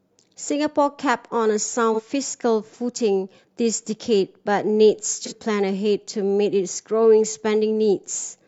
Singapore kept on a sound fiscal footing this decade but needs to plan ahead to meet its growing spending needs